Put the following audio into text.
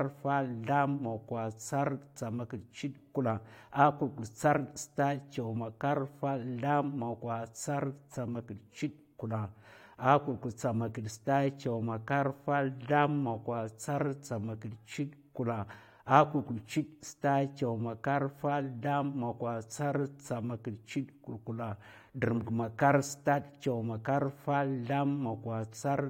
fad, zlam, mokwa, tsarrd, tsamakid, chudè, kulla. A kulkul tsarrd. stad, chaw, makar, fad, zlam, mokwa, tsarrd, tsamakid, chudè, kulla. A kulkul tsamakid. stad, chaw, makar, fad, zlam, mokwa, tsarrd, tsamakid, chudè, kulla. A kulkul chudè. stad, chaw, makar, fad, zlam, mokwa, tsarrd, tsamakid, chudè, kulla. kulkula. dr'mak makar. stad, chaw, makar, fad, zlam, mokwa, tsarrd,